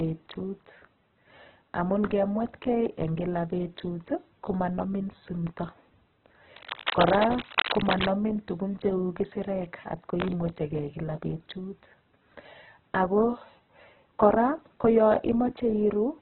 betut amun ngemwetgei eng Kila betut komanomi sumto kora komanomi tugun cheu kisirek atkoi imwetegei kila betut ako kora ko yo imoche iru